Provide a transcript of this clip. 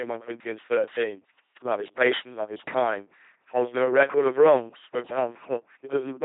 in 1 Corinthians 13. Love is patient, love is kind holds no record of wrongs, for example. It doesn't